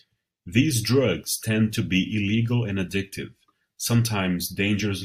These drugs tend to be illegal and addictive, sometimes dangerously